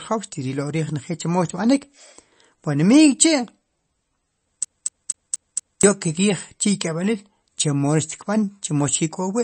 rjow, xti'q yool riij njeel chemo xtb'anik bueen miiy k'chi' tyo'k ke kiij chi' ik'eb'iil, chemo ixtkb'an chemo xki' k'oob'wi'